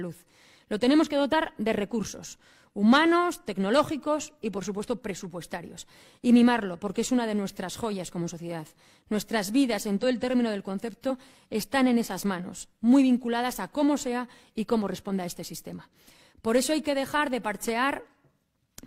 Lo tenemos que dotar de recursos, humanos, tecnológicos y, por supuesto, presupuestarios. Y mimarlo, porque es una de nuestras joyas como sociedad. Nuestras vidas, en todo el término del concepto, están en esas manos, muy vinculadas a cómo sea y cómo responda a este sistema. Por eso hay que dejar de parchear